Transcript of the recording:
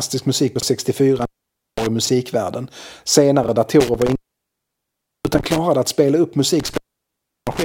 musik på 64 i musikvärlden. Senare datorer klarade att spela upp musik